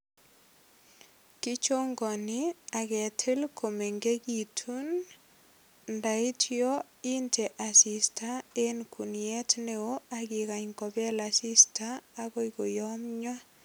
Kichongani ak ketil komengegitun ndaityo inde asista en kuniet neo ak igany kopel asista agoi koyomyo.